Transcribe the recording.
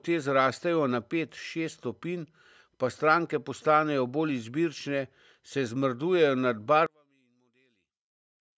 te zrastejo na pet, šest stopinj, pa stranke postanejo bolj izbirčne, se zmrdujejo nad barvami in modeli.